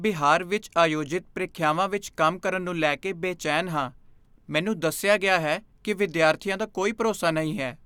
ਬਿਹਾਰ ਵਿੱਚ ਆਯੋਜਿਤ ਪ੍ਰੀਖਿਆਵਾਂ ਵਿੱਚ ਕੰਮ ਕਰਨ ਨੂੰ ਲੈ ਕੇ ਬੇਚੈਨ ਹਾਂ। ਮੈਨੂੰ ਦੱਸਿਆ ਗਿਆ ਹੈ ਕਿ ਵਿਦਿਆਰਥੀਆਂ ਦਾ ਕੋਈ ਭਰੋਸਾ ਨਹੀਂ ਹੈ।